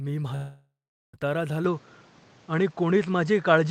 मी म्हातारा झालो आणि कोणीच माझी काळजी घेतली नाही तर?